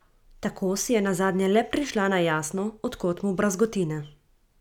Tako si je nazadnje le prišla na jasno, od kod mu brazgotine.